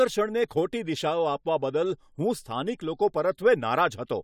આકર્ષણને ખોટી દિશાઓ આપવા બદલ હું સ્થાનિક લોકો પરત્વે નારાજ હતો.